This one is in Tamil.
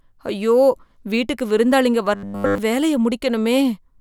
அய்யோ, வீட்டுக்கு விருந்தாளிக வரதுக்குள்ள வேலைய முடிக்கணுமே.